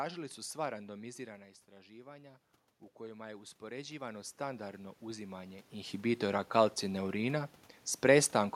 Tražili su sva randomizirana istraživanja u kojima je uspoređivano standardno uzimanje inhibitora kalcineurina s prestankom